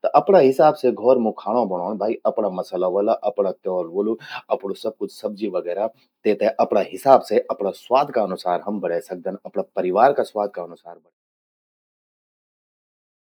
त अपणा हिसाब से घौर मूं खाणों बणौंण, भई अपणा मसाला व्हाला, अपरु त्यौल व्होलु, अपणु सब कुछ सब्जी वगैरा, तेते अपणा हिसाब से अपणा स्वाद का अनुसार हम बणै सकदन। अपरा परिवार का स्वाद का अनुसार बणै सकदन। और रेस्टोरेंट मां क्या चि एक ही